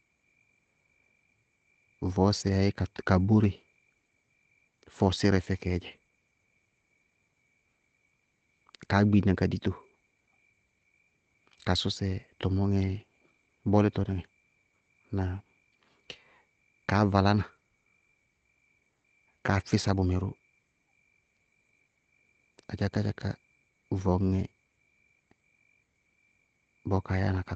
vɔɔsɛ abé ka, ka bóre fɔɔsírɛ fɛkɛɛ dzɛ, kaá gbiŋna ka dito. Kasʋsɛ, tʋmʋŋɛ, bʋʋlɛtí tʋmʋŋɛ na kaá valána, kaá físa bʋmɛ ró. Adzakádzaká vɔñŋɛ bɔɔ kaa yáana ka